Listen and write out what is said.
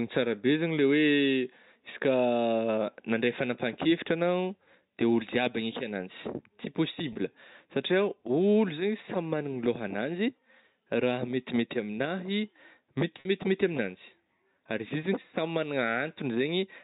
tsara be le hoe isaka nandray fanampahan-kevitra anao de ôlo jiaby agnaiky agnanjy, tsy possibla, satria ôlo zany samy magnana lôhan'azy, raha metimety amin'ahy mety tsy metimety amignanjy, ary izy i zegny samy magnana antogny zegny